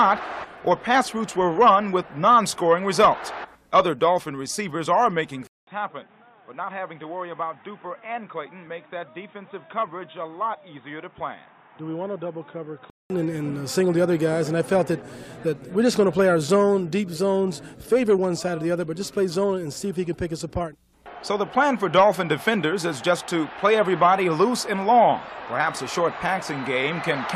not, or pass routes were run with non-scoring results. Other Dolphin receivers are making things happen, but not having to worry about Duper and Clayton makes that defensive coverage a lot easier to plan. Do we want to double cover Clayton and, and uh, single the other guys? And I felt that, that we're just going to play our zone, deep zones, favor one side or the other, but just play zone and see if he can pick us apart. So the plan for Dolphin defenders is just to play everybody loose and long. Perhaps a short passing game can